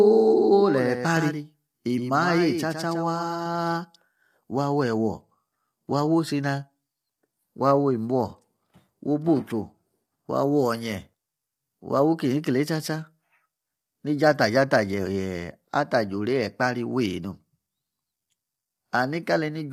whole Ekpari imaaye chacha waa' wei wor, waa' Osina, waa' Mmbow, wu bu uju, waa'Wonye. Waa wu kinyi kinyi tsa, tsa ni gi ataje, ataje yee', ataje oree' Ekpari yee' And nikali